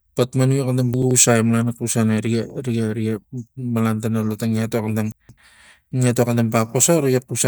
patmanui ini tang vuvusai malan nak xus aneng riga riga riga malan tana lo tang etok ina tang etok ina bap xasun riga xus